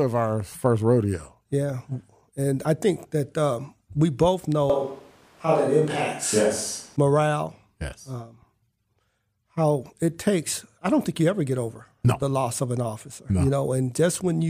of our first rodeo. Yeah. And I think that um, we both know how that impacts yes morale yes um, how it takes i don't think you ever get over no. the loss of an officer no. you know and just when you